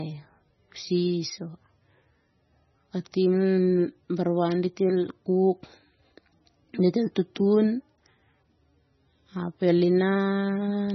oh ep sis oh kating arin bar wan dit el kuk. Met el tutun. Ap el rah